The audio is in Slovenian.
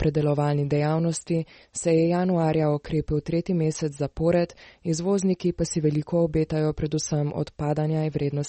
predelovalni dejavnosti, se je januarja okrepil tretji mesec zapored, izvozniki pa si veliko obetajo predvsem od padanja vrednosti